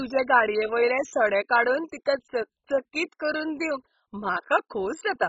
तुजे गाडयेवयले सडे काडून तिका चकचकीत करून दिवंक म्हाका खोस जाता.